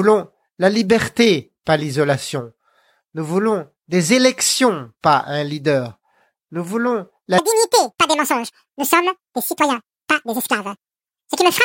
voulons la liberté, pas l'isolation. Nous voulons des élections, pas un leader. Nous voulons la dignité, pas des mensonges. Nous sommes des citoyens, pas des esclaves. Ce qui me frappe